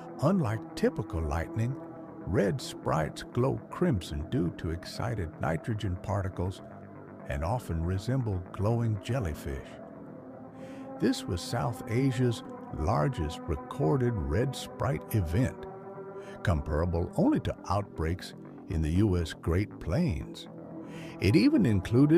Unlike typical lightning, Red sprites glow crimson due to excited nitrogen particles and often resemble glowing jellyfish. This was South Asia's largest recorded red sprite event, comparable only to outbreaks in the U.S. Great Plains. It even included